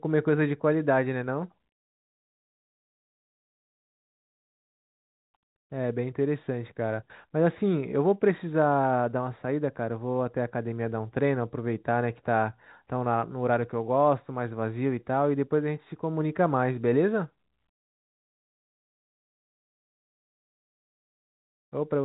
comer coisa de qualidade, né, não? É, bem interessante, cara. Mas assim, eu vou precisar dar uma saída, cara. Eu vou até a academia dar um treino, aproveitar, né, que tá, tá na- no horário que eu gosto, mais vazio e tal, e depois a gente se comunica mais, beleza? Ô, pra